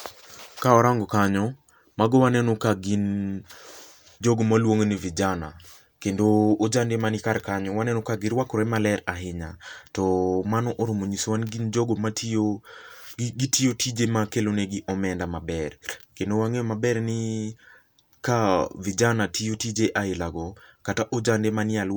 Ka warango kanyo, mago waneno ka gin jogo ma waluongo ni vijana. Kendo ojande mani kar kanyo, waneno ka girwakore maler ahinya. To mano oromo nyisowa ni gin jogo matiyo, gitiyo tije ma kelonegi omenda maber. Kendo wang'eyo maber ni, ka vijana tiyo tije ailago, kata ojande manie alwora